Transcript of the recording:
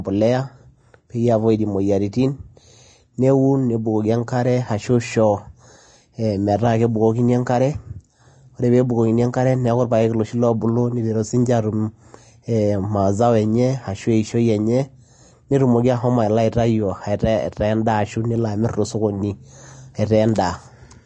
empoleya peyie ei avoid imoyiaritin neun nebukoki enkare ashu isho eh metaa kebukokini enkare ore pebukokini enkare neku irpayek iloshi lobulu niteru sininche atum eh mazao enye ashu eishoi enye netumoki ahomo alo aitayu etaa endaa ashu nelo amirr tosokoni etaa endaa.